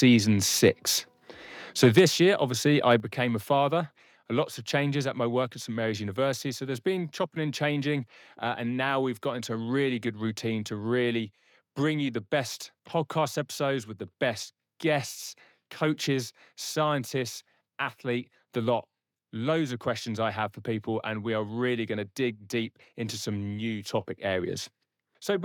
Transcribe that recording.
season six. So this year, obviously, I became a father. Lots of changes at my work at St Mary's University. So there's been chopping and changing, uh, and now we've got into a really good routine to really bring you the best podcast episodes with the best guests, coaches, scientists, athlete, the lot. Loads of questions I have for people, and we are really going to dig deep into some new topic areas. So